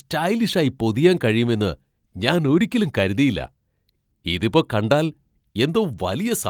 സ്റ്റൈലിഷായി പൊതിയാൻ കഴിയുമെന്ന് ഞാൻ ഒരിക്കലും കരുതിയില്ല. ഇതിപ്പോ കണ്ടാൽ എന്തോ വലിയ